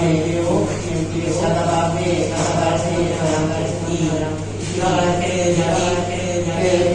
de, invertir empleo y que sea capaz de, sacar ese nombre adelante. Y, quiero agradecerle desde aquí